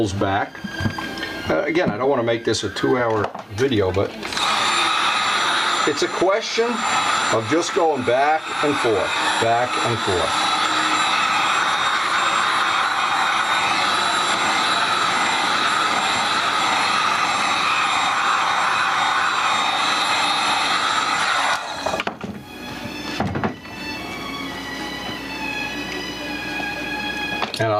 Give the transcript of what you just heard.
back. Uh, again, I don't want to make this a two-hour video, but it's a question of just going back and forth, back and forth. And